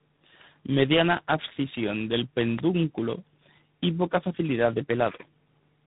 Mediana abscisión del pedúnculo y poca facilidad de pelado.